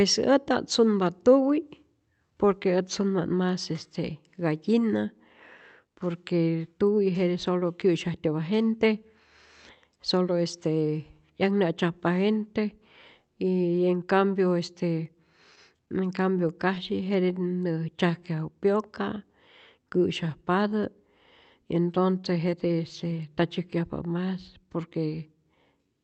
Pues ät nta't sunpa tuwi' por que ät sunpa't mas este gallinas, por que tuwi' jete solo kyä'syajtyo'pa gente, solo este 'yaknatzjapa gente y en cambio este en cambio kasyi jete minä tzyajkyaju pyoka', nkä'syajpatä', entonce jete este nta tzyäjkyajpa mas, por que